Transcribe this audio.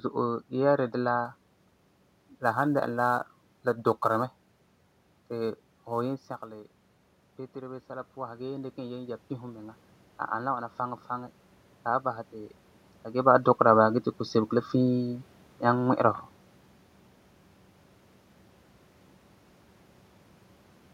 zo'e yɛɛri di la la san dɛna la di dukeri mɛ, ti fu yen sɛgelɛ petire bii sɛla puan sa gee yen dikɛ e yen yɛ pi fumiŋa. A ani la ŋwana faŋi faŋi, a wan basɛ ti la da ba'am dukera bala gee ti kusebego la fii nyaŋɛ ŋmi'ira fu.